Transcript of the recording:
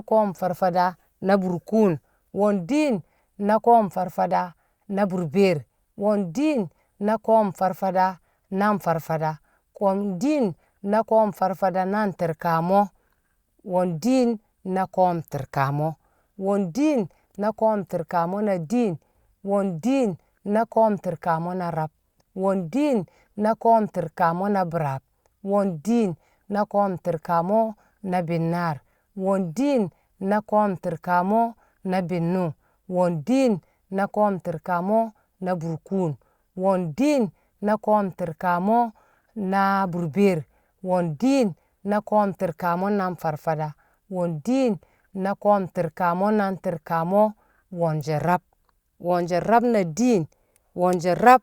ko̱o̱m- FarFada na burkuun. Wo̱n diin na ko̱o̱m- FarFada na burbeer. Wo̱n diin na ko̱o̱m- FarFada na nFarFada. ko̱o̱m di̱i̱n. Wo̱n diin na ko̱o̱m- FarFada na nTi̱rkamo. Wo̱n diin na ko̱o̱m- Ti̱rkamo. Wo̱n diin na ko̱o̱m- Ti̱rkamo na diin. Wo̱n diin na ko̱o̱m- Ti̱rkamo na rab. Wo̱n diin na ko̱o̱m- Ti̱rkamo na bi̱raab. Wo̱n diin na ko̱o̱m- Ti̱rkamo na bi̱nnaar. Wo̱n diin na ko̱o̱m- Ti̱rkamo na bi̱nnṵng. Wo̱n diin na ko̱o̱m- Ti̱rkamo na burkuun. Wo̱n diin na ko̱o̱m- Ti̱rkamo na burbeer. Wo̱n diin na ko̱o̱m- Ti̱rkamo na nFarFada. Wo̱n diin na ko̱o̱m- Ti̱rkamo na nTi̱rkamo. Wo̱n She̱ rab. Wo̱n She̱ rab na diin. Wo̱n She̱ rab